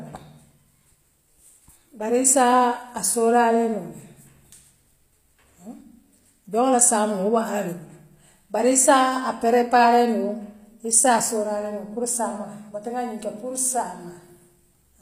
bulu bare issaa assooraaleenuŋ jooraŋla saamoo woo be alah le bulu bare issaa a paprepaare nuŋ issaa a soraale nuŋ puri saama mbatu ŋa ňiŋ kee puri saama